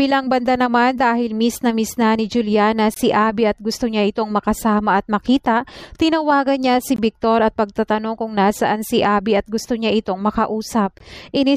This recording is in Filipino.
kabilang banda naman dahil miss na miss na ni Juliana si Abby at gusto niya itong makasama at makita, tinawagan niya si Victor at pagtatanong kung nasaan si Abby at gusto niya itong makausap. Inis